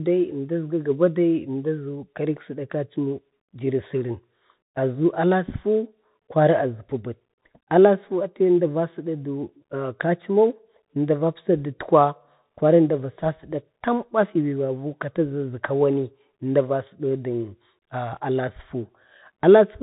sai əmda əsgo ga bade, əmda ʒu karek səda kachimo əmda asga jiri sərən aʒu alasfu kwari aʒu pəbət. alaspu atu əmda va sədadu kachimo, əmda va aspadu ətkwa, kwari əmda va səsədak tamba fi babu kataʒa ʒa kawa ni əmda va sadau dən ah alasfu, alasfu